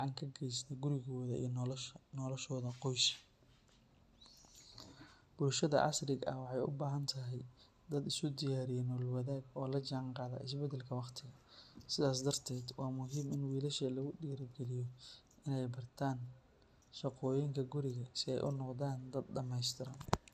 gacan ka geysta gurigooda iyo noloshooda qoys. Bulshada casriga ah waxay u baahan tahay dad isu diyaariyay nolol wadaag oo la jaanqaada isbedelka waqtiga, sidaas darteed waa muhiim in wiilasha lagu dhiirrigeliyo in ay bartaan shaqooyinka guriga si ay u noqdaan dad dhameystiran.